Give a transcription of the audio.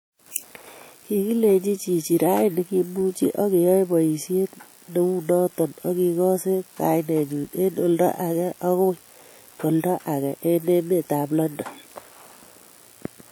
Kigilenji chichirani kimuchi ageyoe boishiet neunoto asigokasak kainenyieng eng oldo agenge kowo agoi oldo age eng emet tab London